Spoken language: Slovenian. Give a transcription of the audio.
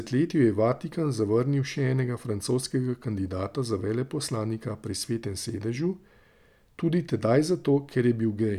desetletju je Vatikan zavrnil še enega francoskega kandidata za veleposlanika pri Svetem sedežu, tudi tedaj zato, ker je bil gej.